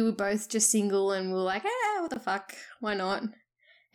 were both just single and we were like, ah, what the fuck? Why not?